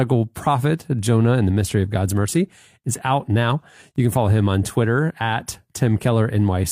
Prophet Jonah and the Mystery of God's Mercy, is out now. You can follow him on Twitter at Tim Keller NYC,